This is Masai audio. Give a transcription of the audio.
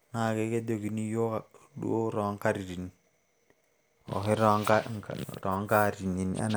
naa ke kejokini iyiook duo toonkatitin aashu toonkatinin enaa